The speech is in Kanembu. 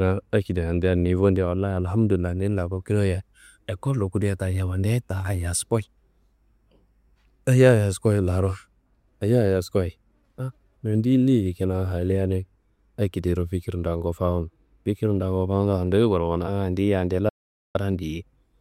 kina akedia andia nivodea Wallayi Alhamdullayi nin daku kirayean ekollo kudea ta yammandea ta ayaskoi. Ayi ayaskoi larro? Ayi ayaskoi? A nondiyi deyedi kina haliye adin akediro fikir da nguwufawuno nguwufawunga nduyi gulkano a andiyi yande layi fadan diye,